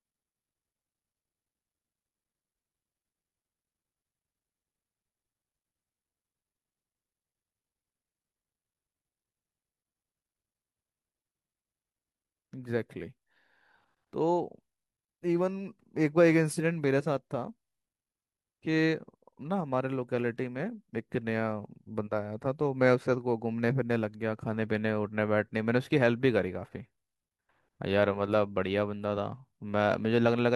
Exactly exactly. तो even एक बार एक इंसिडेंट मेरे साथ था कि ना हमारे लोकेलिटी में एक नया बंदा आया था तो मैं उससे को घूमने फिरने लग गया खाने पीने उठने बैठने मैंने उसकी हेल्प भी करी काफ़ी यार मतलब बढ़िया बंदा था मैं मुझे लगने लगा